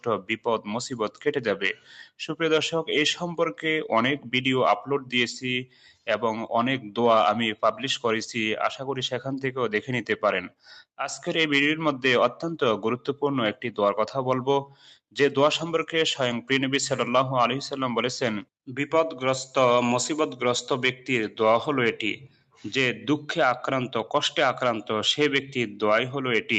বিপদ মুসিবত কেটে যাবে সুপ্রিয় দর্শক এই সম্পর্কে অনেক ভিডিও আপলোড দিয়েছি এবং অনেক দোয়া আমি পাবলিশ করেছি আশা করি সেখান থেকেও দেখে নিতে পারেন আজকের এই ভিডিওর মধ্যে অত্যন্ত গুরুত্বপূর্ণ একটি দোয়ার কথা বলবো যে দোয়া সম্পর্কে স্বয়ং প্রিনবী সাল্লাহ আলহিসাল্লাম বলেছেন বিপদগ্রস্ত মুসিবতগ্রস্ত ব্যক্তির দোয়া হলো এটি যে দুঃখে আক্রান্ত কষ্টে আক্রান্ত সে ব্যক্তির দোয়াই হলো এটি